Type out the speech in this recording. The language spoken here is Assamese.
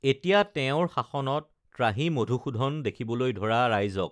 এতিয়া তেওঁৰ শাসনত ত্ৰাহি মধুসূধন দেখিবলৈ ধৰা ৰাইজক